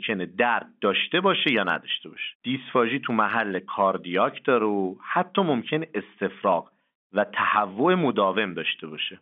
ممکنه درد داشته باشه یا نداشته باشه دیسفاژی تو محل کاردیاک داره و حتی ممکن استفراغ و تهوع مداوم داشته باشه